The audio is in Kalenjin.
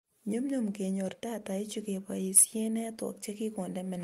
Nyumnyum kenyor data ichu keboisie network chekikonde